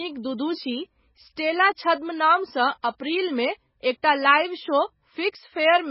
दुदुशी, Stella छद्मनामसँ अप्रैलमे एकटा लाइव शो 'फ़िक्स फ़ेयर'मे